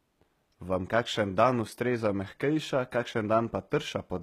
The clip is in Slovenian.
Vam kakšen dan ustreza mehkejša, kakšen dan pa trša